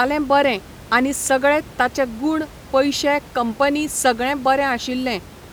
बरें, आनी सगळे ताचे गूण पयशें कंपनी सगळें बरें आशिल्लें,